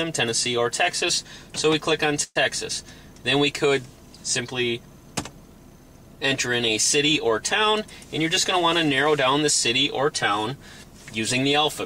them, Tennessee or Texas, so we click on Texas. Then we could simply enter in a city or town, and you're just going to want to narrow down the city or town using the alphabet.